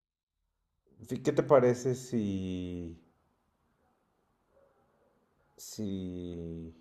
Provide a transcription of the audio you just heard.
Fi- ¿Qué te parece si, si